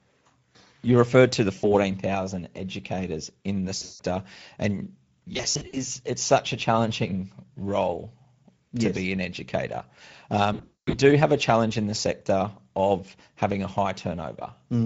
you referred to the 14,000 educators in the sector and yes it is it's such a challenging role to yes. be an educator. Um, and we do have a challenge in the sector of having a high turnover. Mm-hmm.